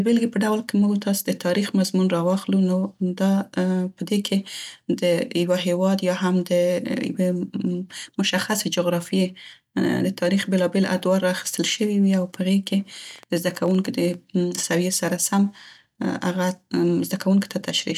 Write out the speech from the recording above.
دې کې د یوه هیواد یا هم د یوې مشخصې جغرافیې د تاریخ بیلابیل ادوار رااخیستل شوي وي د بیلګې په که موږ او تاسې د تاریخ مضمون راواخلو نو دا او په هغې کې د زده کوونکو د سویې سره سم هغه زده کوونکو ته تشریح